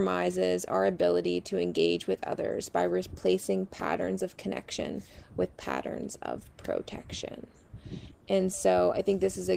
compromises our ability to engage with others by replacing patterns of connection with patterns of protection. And so I think this is a